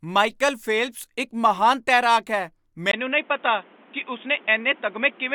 Michael Phelps ਇੱਕ ਮਹਾਨ ਤੈਰਾਕ ਹੈ। ਮੈਨੂੰ ਨਹੀਂ ਪਤਾ ਕਿ ਉਸ ਨੇ ਇੰਨੇ ਤਗਮੇ ਕਿਵੇਂ